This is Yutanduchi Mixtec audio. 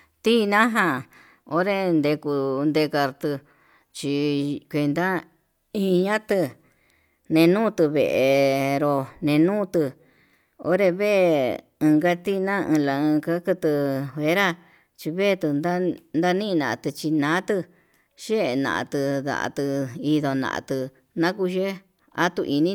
Tana jan onre nduku ndikandu, chi kuenta iñatuu nenutu venru ninutu onre vee inka tiná ulan kukutuu, fuera chivendun ta'án ndanina chí tinatuu yee natuu ndatuu indo atuu nakuye atuu ini